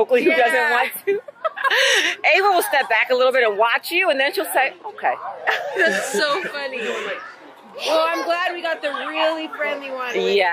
Oakley who yeah. doesn't want to. Ava will step back a little bit and watch you, and then she'll say, okay. That's so funny. Well, I'm glad we got the really friendly one. With, yes.